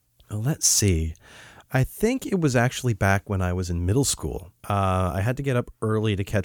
Well, let's see. I think it was actually back when I was in middle school. Uh, I had to get up early to catch